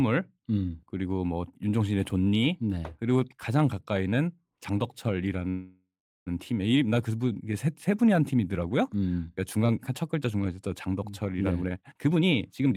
선물 음. 그리고 뭐 윤종신의 좋니 네. 그리고 가장 가까이는 장덕철이라는 팀에 나 그분 이 세, 세 분이 한 팀이더라고요. 음. 그러니까 중간 첫 글자 중간에 있 장덕철이라는 네. 분의 그분이 지금